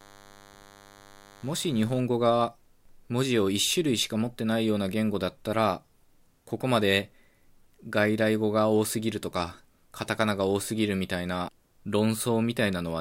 もし日本語が文字を1種類しか持ってないような言語だったらここまで外来語が多すぎるとかカタカナが多すぎるみたいな論争みたいなのは